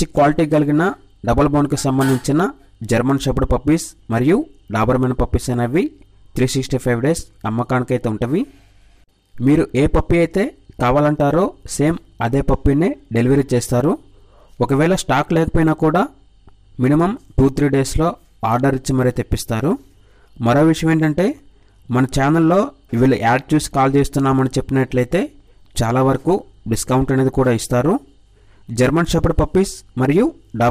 quality కలిగిన double బోన్కి సంబంధించిన జర్మన్ షెపర్డ్ పప్పీస్ మరియు డాబర్మన్ పప్పీస్ అనేవి త్రీ సిక్స్టీ ఫైవ్ డేస్ అమ్మకానికైతే ఉంటవి మీరు ఏ పప్పి అయితే కావాలంటారో సేమ్ అదే పప్పినే డెలివరీ చేస్తారు ఒకవేళ స్టాక్ లేకపోయినా కూడా మినిమం టూ త్రీ డేస్లో ఆర్డర్ ఇచ్చి మరీ తెప్పిస్తారు మరో విషయం ఏంటంటే మన ఛానల్లో వీళ్ళు యాడ్ చూసి కాల్ చేస్తున్నామని చెప్పినట్లయితే చాలా వరకు డిస్కౌంట్ అనేది కూడా ఇస్తారు జర్మన్ షెపర్డ్ పప్పీస్ మరియు